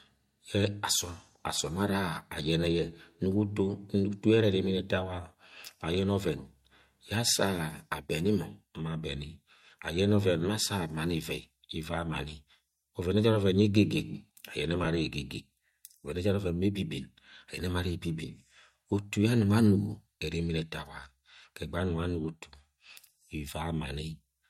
ye asom, asom ara ayere ye nugo utu nugo utu ye ene erimini etu man-a ayemu oven yẹ asa abami mọr ma abam ayene oven ma asa amani ivei, ivei amam ovẹn ejara ovẹn ye egegeg ayene mo arc egegeg oven ejara oven ye ayen ane ebi bin ayene mọ are ebibim. Utu ye amumg anungo erimini eta wa ga egbege ye anung anugo utu wei amani